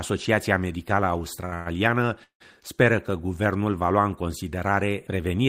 Asociația Medicală Australiană speră că guvernul va lua în considerare revenirea